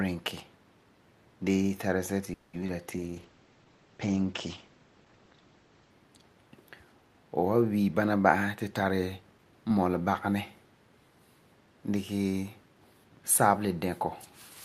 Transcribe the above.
Gurune puan ma'a. Dikɛ sabedɛgɔ